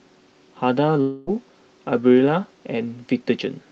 Hada Labo Aprilia and Vitagen